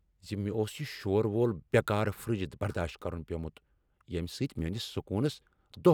ز مےٚ اوس یہ شور وول، بیکار فرٛج برداشت کرن پیومت ییمِہ سۭتۍ میٲنس سکونس دۄہ